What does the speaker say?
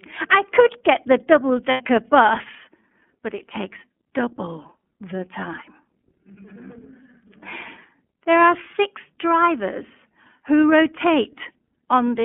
I could get the double decker bus, but it takes double the time. there are six drivers who rotate on